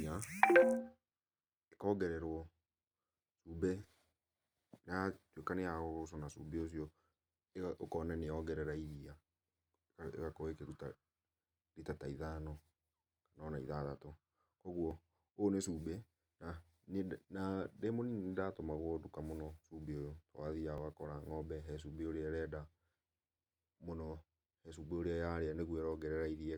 ĩnya ĩkongererwo cumbĩ na ĩgatuĩka nĩ ya gũcũna cumbĩ ũcio, ũkona nĩ ya ongerera iria, ĩgakorwo ĩkĩruta rita ta ithano ona ithathatũ, koguo ũyũ nĩ cumbĩ, na ndĩ mũnini nĩ ndatũmagwo ndũka mũno cumbĩ ũyũ, wathiaga ũgakora ng'ombe he cumbĩ ũrĩa ĩrenda, mũno he cumbĩ ũrĩa yarĩa nĩguo ĩraongerera iria